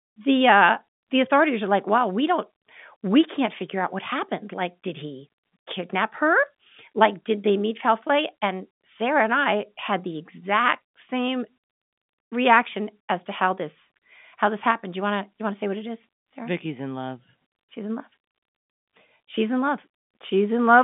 the uh, the authorities are like, wow, we don't, we can't figure out what happened. Like, did he kidnap her? Like, did they meet Falflay And Sarah and I had the exact same reaction as to how this how this happened. You wanna you wanna say what it is, Sarah? Vicky's in love. She's in love. She's in love. She's in love